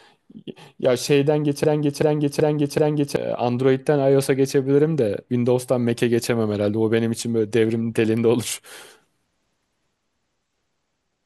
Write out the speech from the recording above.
Ya şeyden geçemem e, Android'den iOS'a geçebilirim de Windows'tan Mac'e geçemem herhalde. O benim için böyle devrim niteliğinde olur.